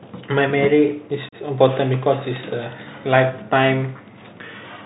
my marriage is important because it is a lifetime